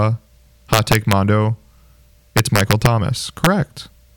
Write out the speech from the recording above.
Hot take Mondo. It's Michael Thomas. Correct.